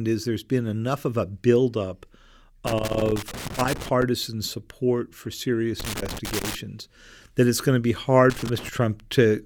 is there's been enough of a buildup of bipartisan support for serious investigations that it's going to be hard for Mr. Trump to